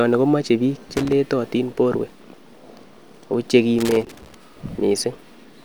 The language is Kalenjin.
komoche piik che letotin borwek, ako che kimen mising,